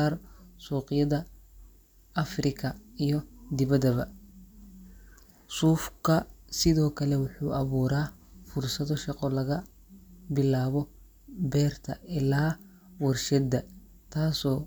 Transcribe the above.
saar suuqyada Afrika iyo dibaddaba. Suufka sidoo kale wuxuu abuuraa fursado shaqo laga bilaabo beerta ilaa warshadda, taasoo